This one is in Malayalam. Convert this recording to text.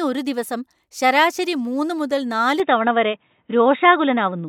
ഒരു ദിവസം ശരാശരി മൂന്ന് മുതൽ നാല് തവണ വരെ രോഷാകുലനാവുന്നു.